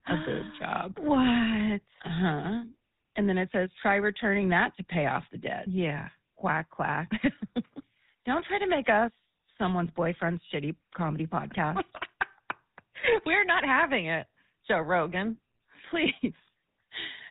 a boob job. What? Uh huh. And then it says, try returning that to pay off the debt. Yeah. Quack, quack. Don't try to make us someone's boyfriend's shitty comedy podcast. We're not having it, Joe Rogan. Please.